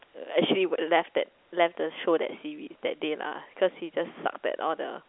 actually left that left the show that see we that day lah cause she just start that all the